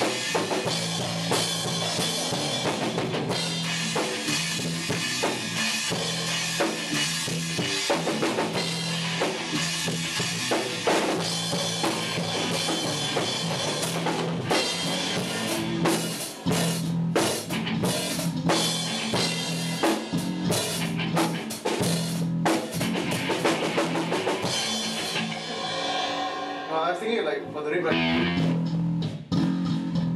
I was thinking like for the river.